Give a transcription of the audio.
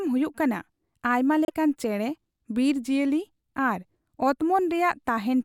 ᱦᱩᱭᱩᱜ ᱠᱟᱱᱟ ᱟᱭᱢᱟ ᱞᱮᱠᱟᱱ ᱪᱮᱬᱮ, ᱵᱤᱨ ᱡᱤᱭᱟᱹᱞᱤ ᱟᱨ ᱚᱛᱢᱚᱱ ᱨᱮᱭᱟᱜ ᱛᱟᱦᱮᱸᱱ